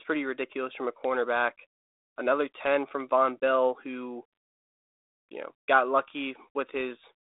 pretty ridiculous from a cornerback. Another 10 from Vonn Bell, who, you know, got lucky with his